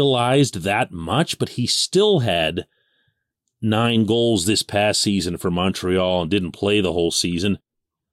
that much, but he still had nine goals this past season for Montreal and didn't play the whole season.